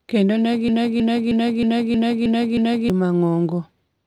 kendo ne mang'ongo